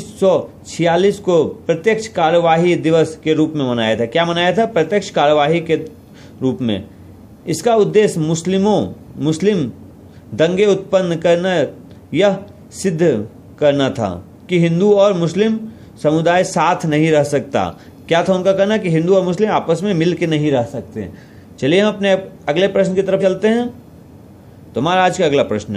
1946 को प्रत्यक्ष कार्यवाही दिवस के रूप में मनाया था क्या मनाया था प्रत्यक्ष कार्यवाही के रूप में इसका उद्देश्य मुस्लिमों मुस्लिम दंगे उत्पन्न करना यह सिद्ध करना था कि हिंदू और मुस्लिम समुदाय साथ नहीं रह सकता क्या था उनका कहना कि हिंदू और मुस्लिम आपस में मिल के नहीं रह सकते चलिए हम अपने अगले प्रश्न की तरफ चलते हैं तो हमारा आज का अगला प्रश्न